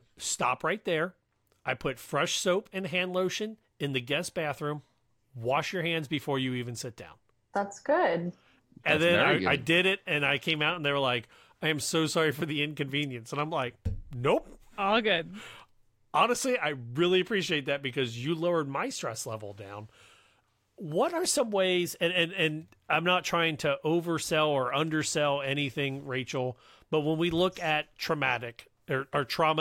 "Stop right there." I put fresh soap and hand lotion in the guest bathroom. Wash your hands before you even sit down. That's good. And That's then I, good. I did it, and I came out, and they were like, "I am so sorry for the inconvenience," and I'm like, "Nope." All good honestly, I really appreciate that because you lowered my stress level down. What are some ways, and, and, and I'm not trying to oversell or undersell anything, Rachel, but when we look at traumatic or, or trauma